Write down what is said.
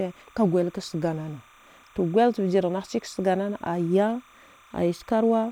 ka guli ka sagamana, guli ce vjaranahaci ka saganana, ayah aya sakaruwa